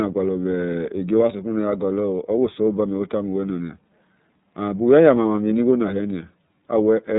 gualor bhe su-bha suppose nuweya gualor oghosehobua mentama we-nia